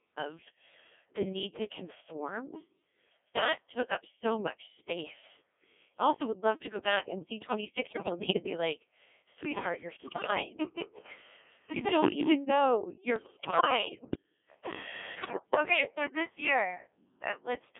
of the need to conform, that took up so much space also would love to go back and see 26 year old me and be like, sweetheart, you're fine. you don't even know. You're fine. Okay, so this year, it's uh,